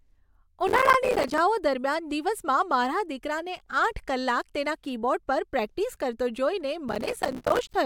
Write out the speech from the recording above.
ઉનાળાની રજાઓ દરમિયાન દિવસમાં મારા દીકરાને આઠ કલાક તેના કીબોર્ડ પર પ્રેક્ટિસ કરતો જોઈને મને સંતોષ